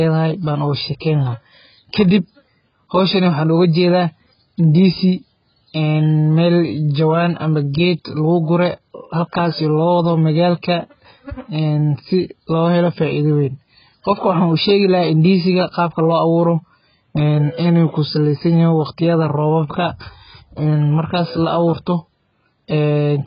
leedahay baan og sheken laha. Kadib hawshan waxaan oga jeeda indiisi ee mel jawan ama geed lagugure halkasi oo loo wado magalka si loohelo faido wayn. Qofka waxaan u sheegi indiisiga qaabka loo abuura inu ku saleysanyahay waqtiyda roobabka ee markas la abuurto ee